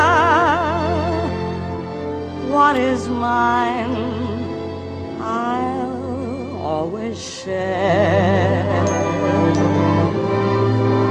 what is mine. I'll always share.